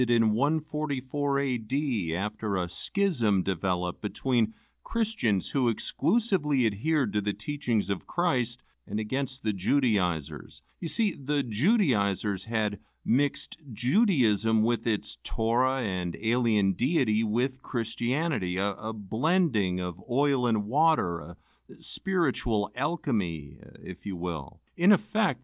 in 144 AD after a schism developed between Christians who exclusively adhered to the teachings of Christ and against the Judaizers. You see, the Judaizers had mixed Judaism with its Torah and alien deity with Christianity, a, a blending of oil and water, a spiritual alchemy, if you will. In effect,